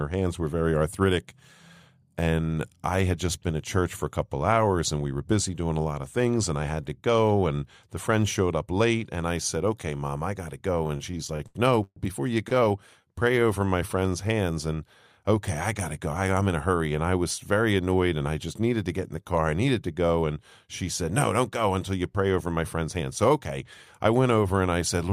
her hands were very arthritic. And I had just been at church for a couple hours, and we were busy doing a lot of things, and I had to go. And the friend showed up late, and I said, "Okay, mom, I got to go." And she's like, "No, before you go, pray over my friend's hands." And okay, I got to go. I, am in a hurry. And I was very annoyed and I just needed to get in the car. I needed to go. And she said, no, don't go until you pray over my friend's hands. So, okay, I went over and I said,